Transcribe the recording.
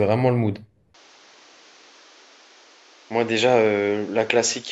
vraiment le mood. Moi, déjà, euh, la classique qui